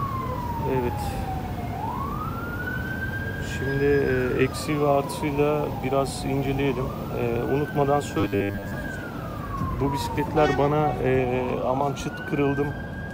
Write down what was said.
Evet. Şimdi e, eksi ve artıyla biraz inceleyelim. E, unutmadan söyleyeyim. Bu bisikletler bana e, aman çıt kırıldım